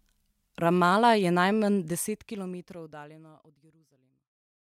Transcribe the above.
Ramala je najmanj deset kilometrov oddaljena od Jeruzalema.